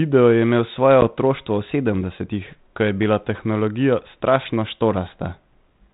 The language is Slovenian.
Video je imel svoje otroštvo v sedemdesetih, ko je bila tehnologija strašno štorasta.